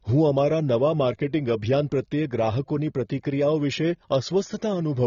હું અમારા નવા માર્કેટિંગ અભિયાન પ્રત્યે ગ્રાહકોની પ્રતિક્રિયાઓ વિશે અસ્વસ્થતા અનુભવું